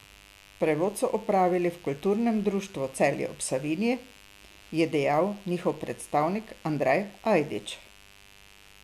Prevod so opravili v Kulturnem društvu Celje ob Savinji, je dejal njihov predstavnik Andrej Ajdič.